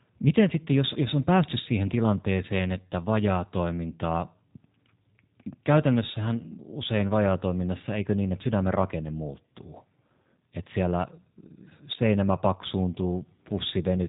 Miten sitten, jos, jos on päästy siihen tilanteeseen, että vajaa toimintaa, käytännössähän usein vajaa toiminnassa eikö niin, että sydämen rakenne muuttuu, että siellä seinämä paksuuntuu, pussi